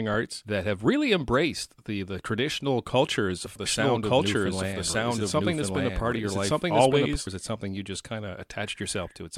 arts that have really embraced the, the traditional cultures of the sound of Newfoundland. Is it something that's been a part of your life always, or is it something you just kind of attached yourself to at